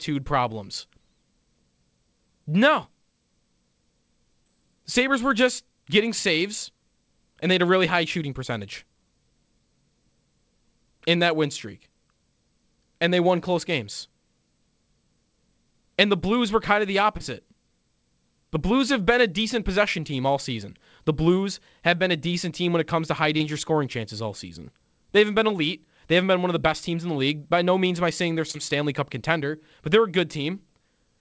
problems. No. Sabres were just getting saves, and they had a really high shooting percentage in that win streak. And they won close games. And the Blues were kind of the opposite. The Blues have been a decent possession team all season. The Blues have been a decent team when it comes to high danger scoring chances all season. They haven't been elite. They haven't been one of the best teams in the league. By no means am I saying they're some Stanley Cup contender, but they're a good team.